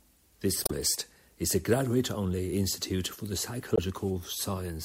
The smallest is the graduate-only Institute for the Psychological Sciences.